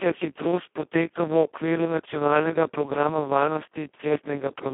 Hitrost poteka v okviru nacionalnega programa varnosti cestnega